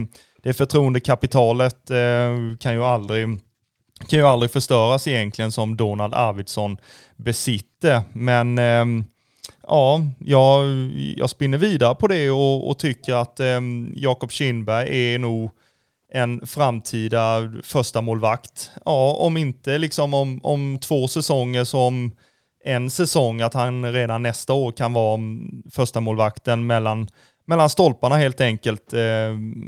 det förtroendekapitalet eh, kan ju aldrig kan ju aldrig förstöras egentligen som Donald Arvidsson besitter. Men ehm, ja, jag, jag spinner vidare på det och, och tycker att ehm, Jakob Kindberg är nog en framtida första målvakt. Ja, om inte liksom om, om två säsonger så om en säsong att han redan nästa år kan vara första målvakten mellan, mellan stolparna helt enkelt. Eh,